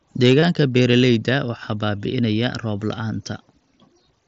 Deegaanka beeralayda waxaa baabi�inaya roob la�aanta.